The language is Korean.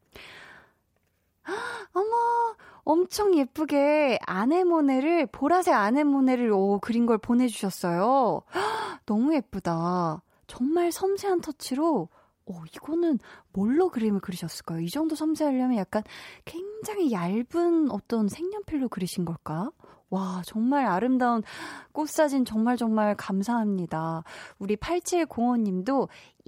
어머, 엄청 예쁘게 아내모네를 보라색 아내모네를 오, 그린 걸 보내주셨어요. 너무 예쁘다. 정말 섬세한 터치로, 오, 이거는 뭘로 그림을 그리셨을까요? 이 정도 섬세하려면 약간 굉장히 얇은 어떤 색연필로 그리신 걸까? 와, 정말 아름다운 꽃사진 정말 정말 감사합니다. 우리 8705님도